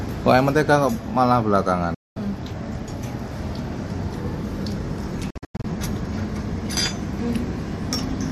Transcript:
kok oh, MTK kan malah belakangan hmm.